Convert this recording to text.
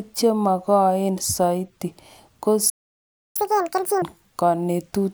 chemong'oen soiti kosiken kelchin konetutik